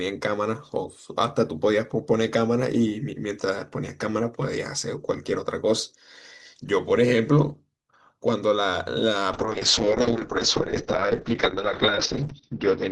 ponían cámaras, o hasta tú podías po- poner cámaras y mi- mientras ponías cámaras podías hacer cualquier otra cosa. Yo, por ejemplo, cuando la, la profesora o el profesor estaba explicando la clase, yo tenía